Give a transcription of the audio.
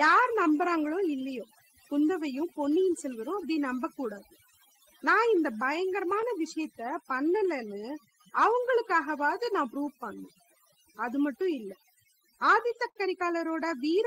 யார் நம்புகிறாங்களோ இல்லையோ குந்தவையும் பொன்னியின் செல்வரும் அப்படி நம்பக்கூடாது நான் இந்த பயங்கரமான விஷயத்த பண்ணலைன்னு அவங்களுக்காகவாது நான் ப்ரூவ் பண்ணும் அது மட்டும் இல்லை ஆதித்த கரிகாலரோட வீர